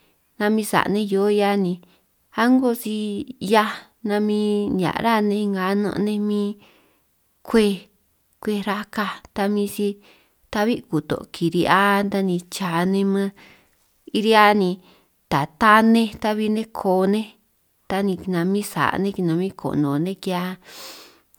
namin sa' nej hio 'hia ni, a'ngo si 'hia namin nihia' ruhua nej nga anan' nej min kwej kwej rakaj ta mi si ta'bi kuto' kiri'hia ta ni cha nej man, kirihia ni ta taj tanej ta'bi nej koo nej ta ni kinamin sa' nej kanabin konoo nej kihia